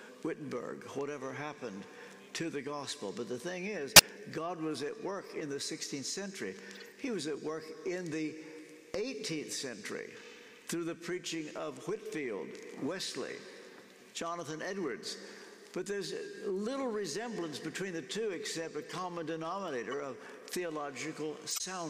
Wittenberg, Whatever Happened to the Gospel. But the thing is, God was at work in the 16th century. He was at work in the 18th century through the preaching of Whitefield, Wesley, Jonathan Edwards. But there's little resemblance between the two except a common denominator of theological